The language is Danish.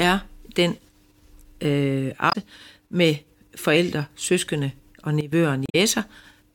er den øh, arveklasse med forældre, søskende og nevøer og niaser.